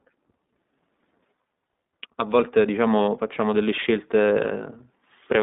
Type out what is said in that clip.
A volte, diciamo, facciamo delle scelte